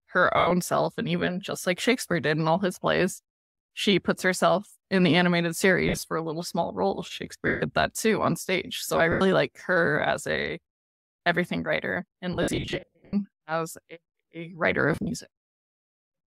her own self, and even just like Shakespeare did in all his plays, she puts herself in the animated series for a little small role. Shakespeare did that too on stage. So I really like her as a everything writer. And Lizzie Jane, as a, a writer of music.